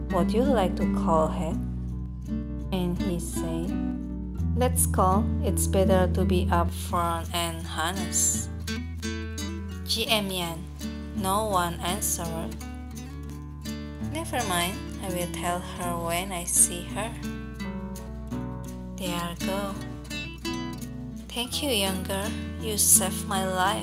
Would you like to call her? And he said, Let's call. It's better to be upfront and honest. GM Yan, no one answered. Never mind, I will tell her when I see her. There I go. Thank you, young girl. You saved my life.